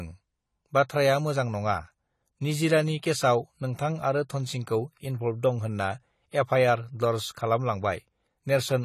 बाथ्रायामोजां नङा निजिरानि केसआव नोंथां आरो धोनसिंखौ इनभल्ब दं होत्रा एफ आइ आर डर्ज खालाम लांबाय नेर्सोन